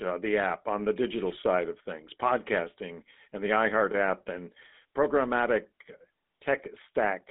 uh, the app, on the digital side of things, podcasting and the iHeart app and programmatic tech stack